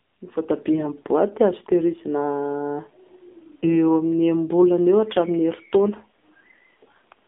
Ny voatabia amin'ny boaty azo tehirizina eo ho eo amin'ny enim-bolana eo hatramin'ny erintaona